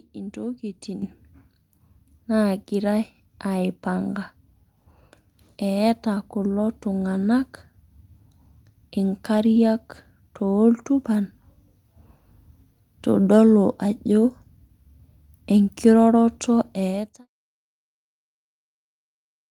ntokiting naagirae aipanga. Eeta kulo tunganak nkariak tooltupan itodolu ajo ekiroroto eetae naa